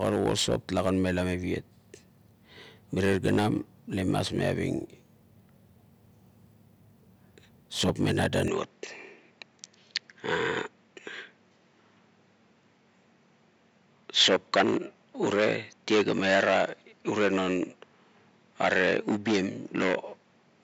karuk o sop talakan mela maviet mirie ganam imas miaving sop mana danout "ur"sop kan urie tie ga miana urie non are ubien la